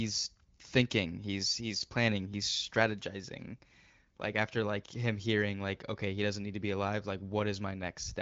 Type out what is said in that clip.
he's thinking, he's he's planning, he's strategizing. Like after like him hearing like okay he doesn't need to be alive like what is my next